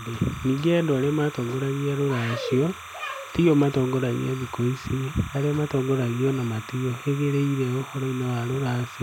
Ningĩ andũ arĩa matongoragia rũracio tio matongoragia thikũ ici. Arĩa matongoragia ona matiũhĩgĩrĩire ũhoro-inĩ wa rũracio,